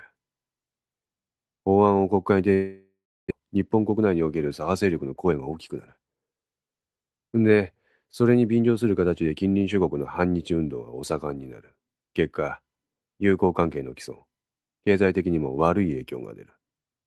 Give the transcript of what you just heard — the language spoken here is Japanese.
法案を国会に提日本国内における左派勢力の声が大きくなるんでそれに便乗する形で近隣諸国の反日運動がお盛んになる結果友好関係の毀損、経済的にも悪い影響が出る。